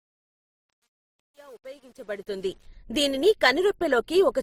స్థానిక అనస్థీషియా ఉపయోగించబడుతుంది, దీనిని కనురెప్పలోకి ఒక